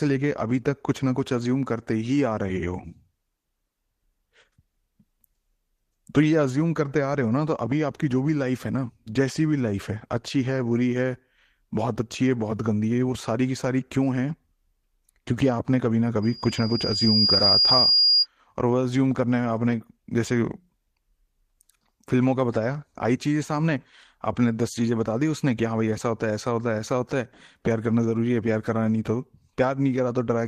से लेके अभी तक कुछ ना कुछ अज्यूम करते ही आ रहे हो तो ये अज्यूम करते आ रहे हो ना तो अभी आपकी जो भी लाइफ है ना जैसी भी लाइफ है अच्छी है बुरी है बहुत अच्छी है बहुत गंदी है वो सारी की सारी क्यों है क्योंकि आपने कभी ना कभी कुछ ना कुछ अज्यूम करा था और वो अज्यूम करने में आपने जैसे फिल्मों का बताया आई चीज़ें सामने आपने दस चीज़ें बता दी उसने कि हाँ भाई ऐसा होता है ऐसा होता है ऐसा होता है प्यार करना ज़रूरी है प्यार करा नहीं तो प्यार नहीं करा तो डरा